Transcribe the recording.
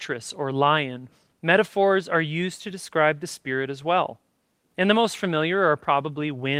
or lion, metaphors are used to describe the Spirit as well. And the most familiar are probably wind